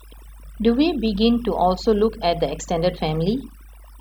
do we begin to also look at the extended family